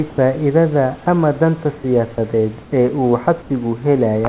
faa’iidada ama danta siyaasadeed ee uu xisbigu helayaa?